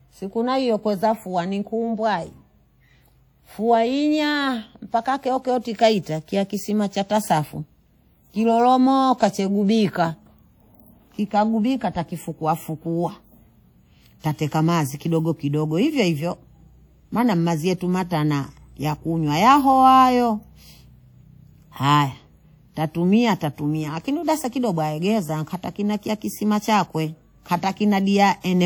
Siku na iyo kweza fuwa ni kumbwa. Fuwa inya, mpaka keoke otika ita kia kisima tasafu. Kilolomo kache gubika. Ika gubika takifukuwa fukuwa. Tateka mazi kidogo kidogo. Ivio, ivio. Mwana mazi yetu mata na ya kunwa ya howayo. Haya. Tatumia, tatumia. Akini udasa kidogo aegeza. Katakina kia kisima chakwe. Katakina diya